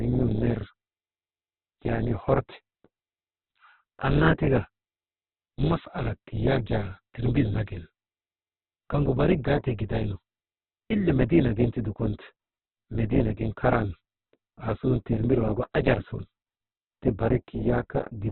nun ner yaani hort. Annaa tika, masalak yak jaa tirmbil nagin, kaŋgu barik gaatee gidaynu, ile mediinek gin ti dukon te, mediinegin karan aasuŋun tirmbil waagu ajar sun, ti barik yak